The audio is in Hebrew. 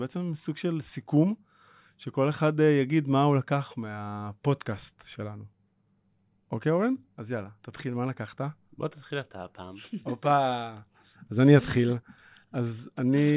בעצם סוג של סיכום. שכל אחד אה, יגיד מה הוא לקח מהפודקאסט שלנו. אוקיי, אורן? אז יאללה, תתחיל, מה לקחת? בוא תתחיל אתה הפעם. הופה, אז אני אתחיל. אז אני,